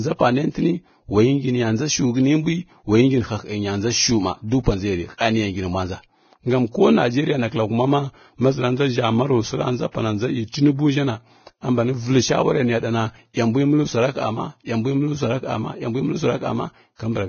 ndʒa pa nə təni wayi ngi nə ya nʒa pa nə təni wayi ngi niya ndʒa shəwi hənə mbwi, wayə ngi nə hahənya ndʒa shəar ma duk pwa ndʒə rə ha nə ya ngi nəmwa ndʒa gom ko nigəria na kəlla huma ma ma ʒəra ndʒa ʒhəa marəswai ra ndʒa pana ndʒa iyə tinibu ʒha na a mbanə vəllə shawarə nə ya da na iya mbwi məllə sura ha ma-iya mbwə məllə sura ha ma-iya mbwə məllə sura ha ma kambar